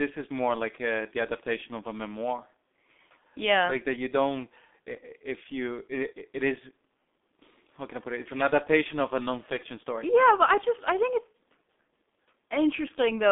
this is more like a, uh, the adaptation of a memoir. Yeah. Like that you don't if you it, it is how can I put it? It's an adaptation of a nonfiction story. Yeah, but I just I think it's interesting though